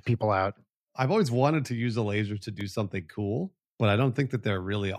people out. I've always wanted to use a laser to do something cool, but I don't think that there really